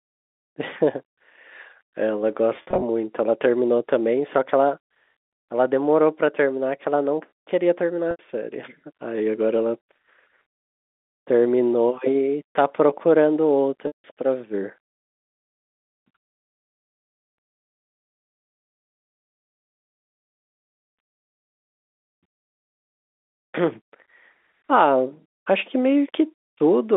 Ela gosta muito. Ela terminou também, só que ela Ela demorou pra terminar que ela não queria terminar série. Aí agora ela terminou e tá procurando outras pra ver. Ah, acho que meio que tudo.